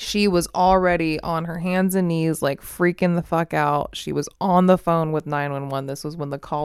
she was already on her hands and knees, like freaking the fuck out. She was on the phone with 911. This was when the call